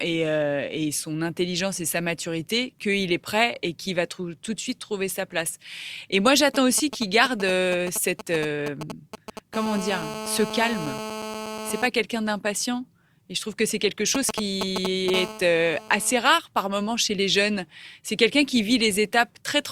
euh, et, son intelligence et sa maturité qu'il est prêt et qu'il va tout de suite trouver sa place. Et moi, j'attends aussi qu'il garde euh, cette, euh, comment dire, ce calme. C'est pas quelqu'un d'impatient. Et je trouve que c'est quelque chose qui est assez rare par moment chez les jeunes. C'est quelqu'un qui vit les étapes très